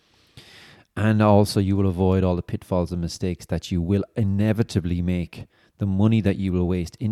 and also you will avoid all the pitfalls and mistakes that you will inevitably make the money that you will waste